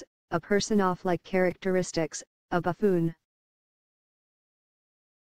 a person off-like characteristics, a buffoon.